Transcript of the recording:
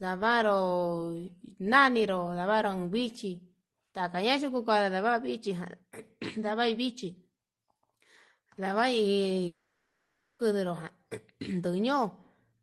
ndavaru naniro ndavaro ndavru ndichi taka ñayikuu tanda ndak vichi ña ndavai vichí lavai ndikero ña'a nduu ño'o